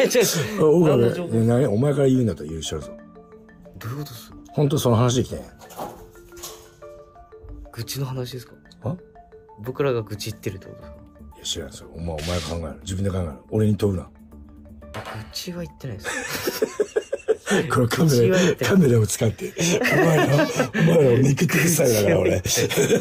違う。岡部、お前から言うんだったら許しちゃうぞ。どういうことす本当その話できて愚痴の話ですかあ僕らが愚痴ってるってことですかいや知らんそれお前お前考える自分で考える俺に問うな愚痴は言ってないです これカメラ、カメラを使って。お前ら、お前らをめくってくさいだから俺。